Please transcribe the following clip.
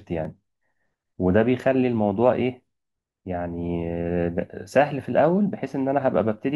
يعني وده بيخلي الموضوع ايه يعني آه، سهل في الاول بحيث ان انا هبقى ببتدي